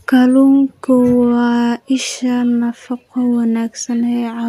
Kalluunku waa isha nafaqo wanaagsan ee